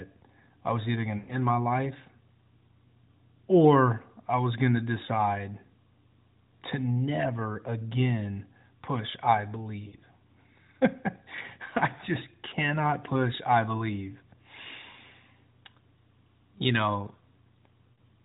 I was either going end my life or I was going to decide to never again push I believe. I just cannot push I believe. You know,